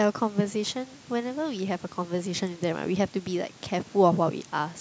a conversation whenever we have a conversation with them [right] we have to be like careful of what we ask